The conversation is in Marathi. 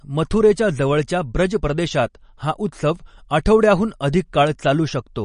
मथुरेच्या जवळच्या ब्रज प्रदेशात हा उत्सव आठवड्याहून अधिक काळ चालू शकतो.